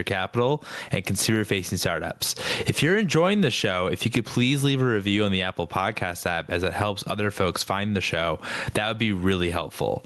capital and consumer facing startups. If you're enjoying the show, if you could please leave a review on the Apple Podcast app as it helps other folks find the show, that would be really helpful.